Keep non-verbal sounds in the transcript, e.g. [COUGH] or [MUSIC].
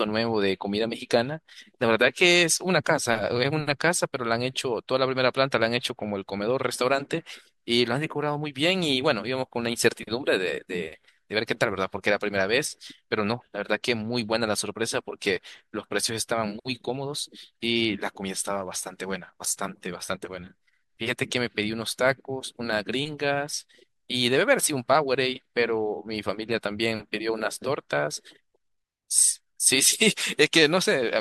nuevo de comida mexicana. La verdad que es una casa, es una casa, pero la han hecho, toda la primera planta la han hecho como el comedor, restaurante, y lo han decorado muy bien. Y bueno, íbamos con la incertidumbre de, de, de ver qué tal, ¿verdad? Porque era la primera vez, pero no, la verdad que muy buena la sorpresa porque los precios estaban muy cómodos y la comida estaba bastante buena, bastante, bastante buena. Fíjate que me pedí unos tacos, unas gringas y debe haber sido un Powerade, pero mi familia también pidió unas tortas. S- Sí, sí, [LAUGHS] es que no sé, a